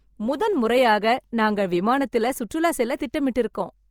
முதன்முறையாக நாங்க விமானத்தில் சுற்றுலா செல்ல திட்டமிட்டு இருக்கிறோம்.